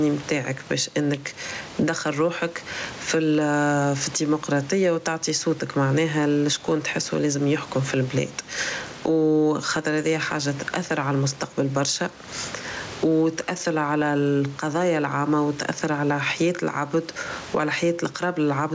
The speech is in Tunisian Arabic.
متاعك باش انك تدخل روحك فالديمقراطية و تعطي صوتك معناها لشكون تسحو لازم يحكم فلبلاد و خاطر هادي حاجة تاثر عل مستقبل برشا و تاثر على القضايا العامة و تاثر على حياة العبد وعلى حياة القراب من العبد